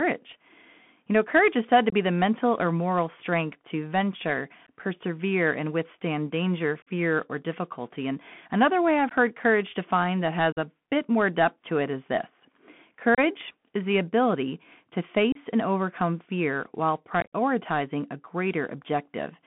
courage. You know, courage is said to be the mental or moral strength to venture, persevere, and withstand danger, fear, or difficulty. And another way I've heard courage defined that has a bit more depth to it is this courage is the ability to face and overcome fear while prioritizing a greater objective.